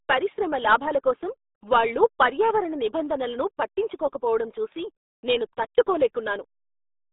పరిశ్రమ లాభాల కోసం వాళ్ళు పర్యావరణ నిబంధనలను పట్టించుకోకపోవడం చూసి నేను తట్టుకోలేకున్నాను.